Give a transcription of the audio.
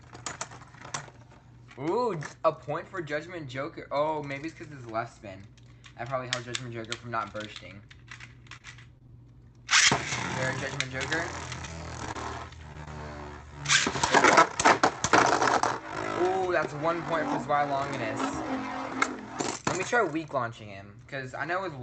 Ooh, a point for Judgment Joker. Oh, maybe it's because his left spin. That probably held Judgment Joker from not bursting. There, Judgment Joker. Ooh, that's one point for Zwei Longinus. Let me try weak launching him, because I know with